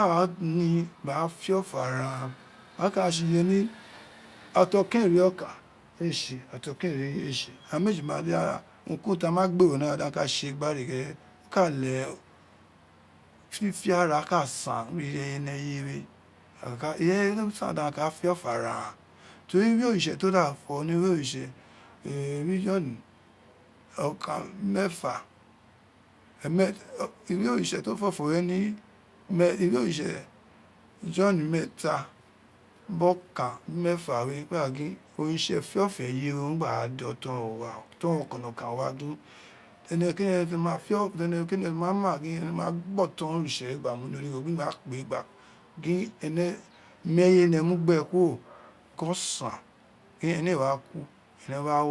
ra ni gba ra fifo ara agha a ghan ku re tse. Yeli ira ti okan ee ri okan ee tse ira ti okan ee ri eyi ee tse aghan meji ma ri ara urun ko urun ti aghan ma gbero ro ni ana daghan ka tse gba re ghere, o ka leghe fifiara o ka san gbi ireye ni eye we, ireye do san da ghan ka fe ofo ara aghan, tori iwe oritse to da to ni iwe oritse ni iwe ifohri okan mefa iwe oritse john meeta bin okan weefo we ka gin oritse do fiofo eye we o gba ra olo oton ro wa, oton ro okonokan ene kene kene to ma gin ene ma gin ene wa gba oton oritse we gba mu ni origho, gin gba kpe gba gin ene mu eye ene mu gbe kuro gin osan gin ene ee wa ku gin ene wa